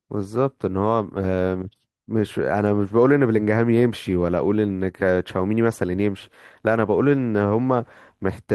بالظبط ان هو آه، مش مش- انا مش بقول ان بلينجهام يمشي ولا اقول ان ك- تشاوميني مثلا يمشي لا انا بقول ان هم محتاجين